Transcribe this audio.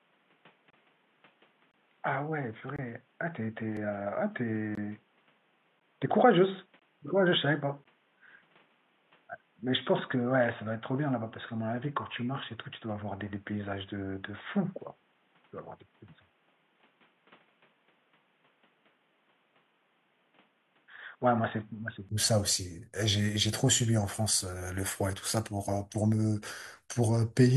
Ah ouais, purée. Ah, t'es, t'es, euh, ah, t'es, t'es courageuse. T'es Courageuse, je savais pas. Mais je pense que ouais, ça doit être trop bien là-bas parce qu'à mon avis, quand tu marches et tout, tu dois avoir des, des paysages de, de fou, quoi. Tu dois avoir des paysages. Ouais, moi, c'est moi, c'est tout ça aussi. J'ai, j'ai trop subi en France euh, le froid et tout ça pour, euh, pour me pour euh, payer